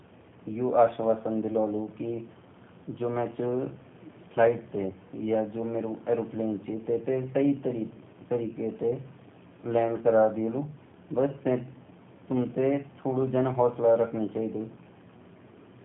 तूफ़ान मा उड़ान भन लग्यु ची ता उ सब पैसेंजर ते ब्वन की अप्रु ध्यान भवान पर रखा अर आपा आपा भगवाना नौ ल्यो तूफ़ान चन लगया येमा भगवान सिवा हमा मदद क्वे क्या कन सकें अर तुम आपा-आपा बेल्ट बांदीते भगवानो ध्यान रखा अर भगवान्